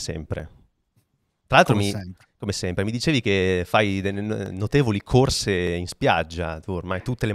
sempre. Tra l'altro come mi... Sempre come sempre. Mi dicevi che fai notevoli corse in spiaggia, tu ormai tutte le